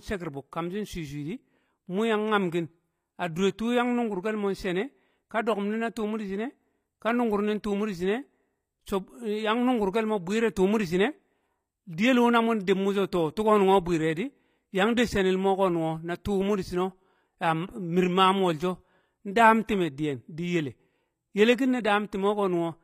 she̱kir bu̱ kamshin shwi̱-shwi̱ di, mu yang ngyam kin a dure tu yang nungur kelmo she̱ni̱ e̱, ka do̱ku̱m ni̱n na tu mu dịshi̱ ne ka nungur ni̱n tu mu da shi̱ ne- so̱-yang nunku̱ke̱l mo̱ bwi̱i̱re̱ tu̱ mu di̱ shi̱ ne̱. diye̱l wu̱ mun dib mu so tu ko̱ bwi̱r re̱ di̱, nde̱ she̱ ni̱ mo̱ ko na tu mu̱ di̱shi̱ no̱, mi̱r mam wolsho̱ ndam ti̱me̱ di̱yen di̱n. ye̱le̱ ye̱le̱ki̱n ne dan ti̱me̱ ko̱ nungko̱,